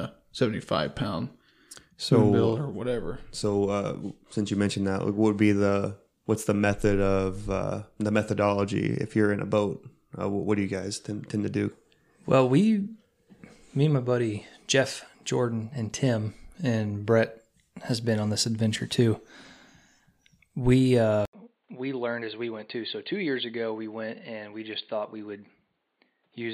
a 75 pound spoonbill or whatever. So uh, since you mentioned that, what would be the what's the method of uh, the methodology if you're in a boat? Uh, what, do you guys tend, tend to do? Well, we, me and my buddy Jeff, Jordan, and Tim, and Brett has been on this adventure too. We uh, we learned as we went too. So two years ago, we went and we just thought we would use